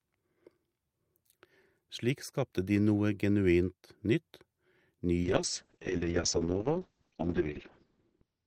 Slik skapte de noe genuint nytt - ny jazz, eller jazzanova, om du vil.